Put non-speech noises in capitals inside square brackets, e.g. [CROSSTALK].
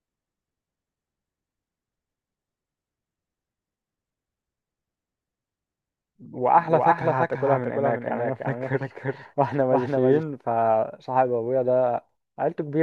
واحلى فاكهة هتاكلها من هناك يعني انا فاكر [LAUGHS] واحنا ماشيين فصاحب ابويا ده عيلته كبيرة